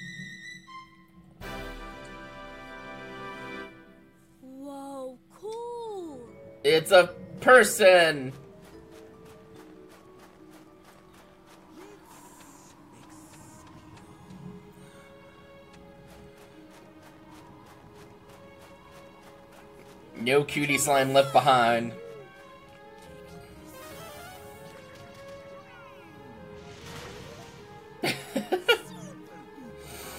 It's a person! No cutie slime left behind.